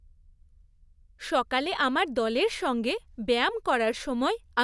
সকালে আমার দলের সঙ্গে ব্যায়াম করার সময়